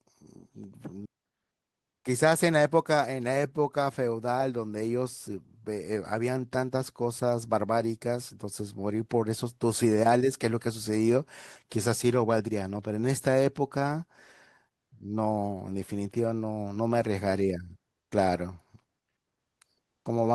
Quizás en la época, en la época feudal donde ellos eh, ve- eh, habían tantas cosas barbáricas, entonces morir por esos tus ideales, que es lo que ha sucedido, quizás sí lo valdría, ¿no? Pero en esta época, no, en definitiva no, no me arriesgaría. Claro, cómo va